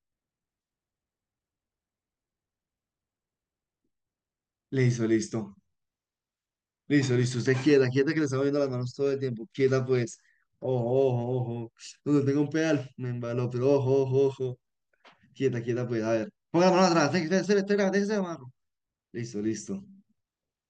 Listo, listo. Listo, listo. Usted quieta, quieta que le estamos viendo las manos todo el tiempo. Quieta, pues. Ojo, ojo, ojo. Donde tengo un pedal, me embaló, pero ojo, ojo, ojo. Quieta, quieta, pues. A ver. Ponga la mano atrás. Déjese, déjese, déjese, déjese de amarro. Listo, listo.